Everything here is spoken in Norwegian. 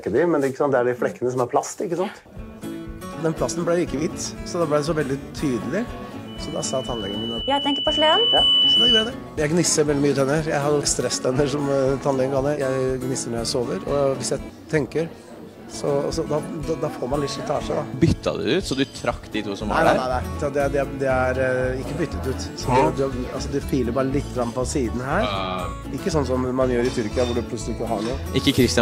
dem, men det, det er de flekkene som er plast. ikke sant? Den plasten ble ikke hvit, så det ble så veldig tydelig. Så da sa tannlegen min at Jeg tenker porselen. Ja, så da gjorde jeg det. Jeg gnisser veldig mye tenner. Jeg har stresstenner, som eh, tannlegen kaller det. Jeg gnisser når jeg sover. Og hvis jeg tenker så, så da, da, da, får man litt slitasje, da. Bytta du det ut, så du trakk de to som var der? Nei, nei, nei. Det, det, det, er eh, ikke byttet ut. Så det, altså, det filer bare litt på siden her. Ah. Ikke sånn som man gjør i Tyrkia, hvor du plutselig ikke har noe. Ikke Christian